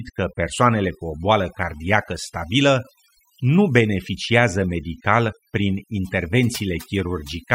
că persoanele cu o boală cardiacă stabilă nu beneficiază medical prin intervențiile chirurgicale